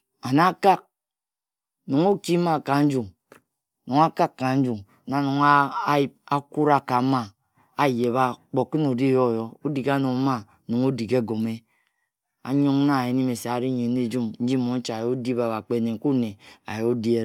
and aka-ag. Nong oki mma ka nju, nong akag ka nju, na rong ayip akura ka mma Ayeba, kpe okim oji yo-oyo, odig-ano mma nong odig-egome. Anyong na nyeni-me-se ari nyen ajem nji monche ayi adi bhabhab, кре пепкu nne aji odi-erong.